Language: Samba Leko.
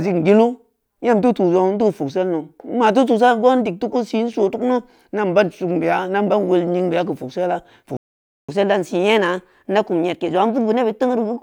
jig yilu in em teu tu zpngo uu nteu keu fugsel nou in ma teu tusa gohn dig teu ku son so teu ku in dan ban sugn beya in dan ban wol nying beya keu fugsela fugsel dan si nyena inna kum yedke zong’a in vug beu nebud teun anu geu